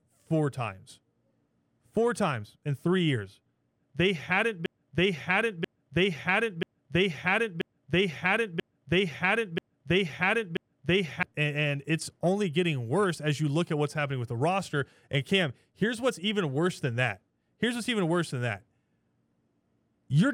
four times. Four times in three years. They hadn't and, and, it's only getting worse as you look at what's happening with the roster. And Cam, here's what's even worse than that. Here's what's even worse than that. You're